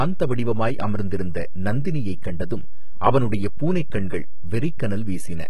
சாந்த வடிவமாய் அமர்ந்திருந்த நந்தினியைக் கண்டதும் அவனுடைய பூனைக் கண்கள் வெறிக் கனல் வீசின.